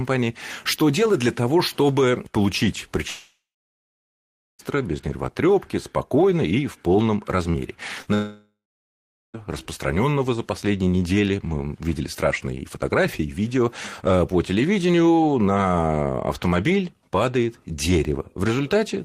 компании, что делать для того, чтобы получить быстро, без нервотрепки, спокойно и в полном размере. распространенного за последние недели. Мы видели страшные фотографии, видео э, по телевидению на автомобиль падает дерево. В результате,